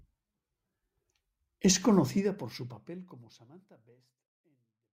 Es conocida por su papel como Samantha Best en "The